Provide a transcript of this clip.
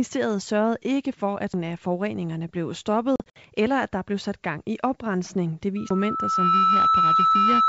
ministeriet sørgede ikke for, at af forureningerne blev stoppet, eller at der blev sat gang i oprensning. Det viser dokumenter, som vi her på Radio 4